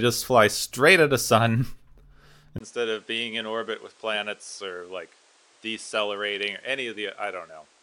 just fly straight at a sun instead of being in orbit with planets or like decelerating or any of the I don't know.